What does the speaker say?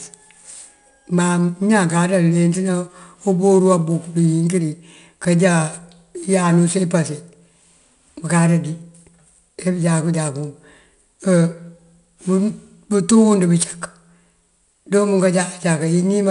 Má ñaan kaţa leenţëna uburu abúkul yinkiri kajá yáar use pase bukaţa cí. Ebëjáku këjáku bëţú wund bëcak doon buŋ kajáka këjáka inima